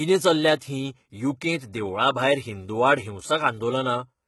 कितें चल्ल्यांत हीं यू. कें. त देवळां भायर हिंदूं आड हिंसक आंदोलनां?